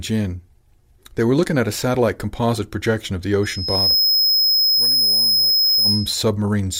in. They were looking at a satellite composite projection of the ocean bottom. Running along like some submarine